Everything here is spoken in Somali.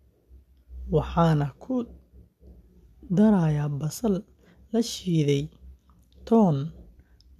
waxaana ku darayaa basal la shiiday, toon,